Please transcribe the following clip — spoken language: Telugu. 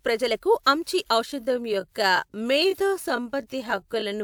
ప్రజలకు అమ్చి ఔషధం యొక్క మేధో సంపత్తి హక్కులను